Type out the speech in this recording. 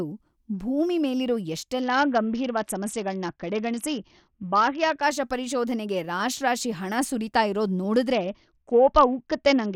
ಭೂಮಿ ಮೇಲಿರೋ ಎಷ್ಟೆಲ್ಲ ಗಂಭೀರ್ವಾದ್ ಸಮಸ್ಯೆಗಳ್ನ‌ ಕಡೆಗಣ್ಸಿ ಬಾಹ್ಯಾಕಾಶ ಪರಿಶೋಧನೆಗೆ ರಾಶ್ರಾಶಿ ಹಣ ಸುರೀತಾ ಇರೋದ್‌ ನೋಡುದ್ರೆ ಕೋಪ ಉಕ್ಕುತ್ತೆ ನಂಗೆ.